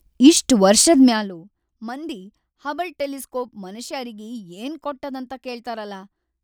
ಇಷ್ಟ್‌ ವರ್ಷಾದ್‌ಮ್ಯಾಲೂ, ಮಂದಿ ಹಬಲ್‌ ಟೆಲಿಸ್ಕೋಪ್ ಮನಷ್ಯಾರಿಗಿ ಏನ್‌ ಕೊಟ್ಟದಂತ ಕೇಳ್ತಾರಲಾ